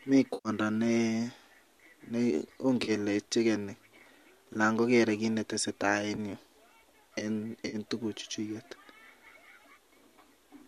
Mi kwondo ne chigeni kogere kii ne tesetai en tuguk chechiget.